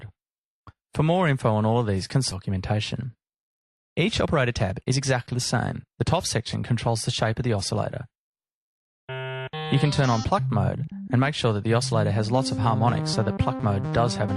For more info on all of these, consult documentation. Each operator tab is exactly the same. The top section controls the shape of the oscillator. You can turn on pluck mode and make sure that the oscillator has lots of harmonics so that pluck mode does have an